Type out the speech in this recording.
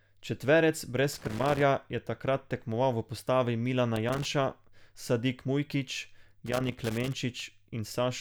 Četverec brez krmarja je takrat tekmoval v postavi Milan Janša, Sadik Mujkić, Jani Klemenčič in Sašo